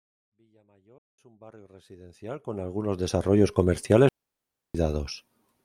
Villa Mayor es un barrio residencial con algunos desarrollos comerciales consolidados.